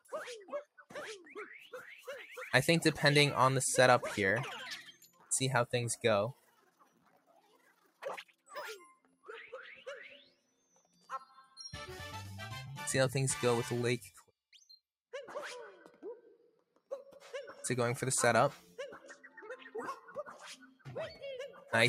I think depending on the setup here, see how things go. See how things go with Lake Cliff. So going for the setup.